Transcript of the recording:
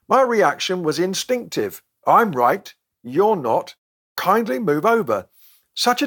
My reaction was instinctive I'm right, you're not, kindly move over. Such a